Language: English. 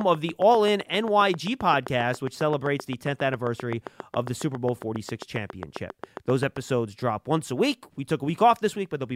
of the All In NYG podcast, which celebrates the 10th anniversary of the Super Bowl 46 championship. Those episodes drop once a week. We took a week off this week, but they'll be